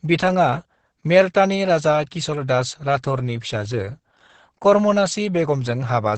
बिथाङा मेड़तानि राजा किश'र दास राठौरनि फिसाजो करमनासी बेगमजों हाबा